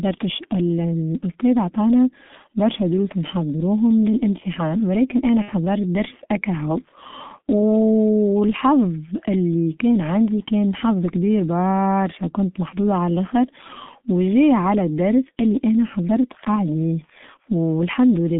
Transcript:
حظرتش الأستاذ عطانا برشا دروس نحظروهم للأمتحان ولكن انا حظرت درس أكاعو والحظ اللي كان عندي كان حظك كبير بااارشا كنت محظوظة عاللخر وجاي على الدرس اللي أنا حظرت عليه، والحمد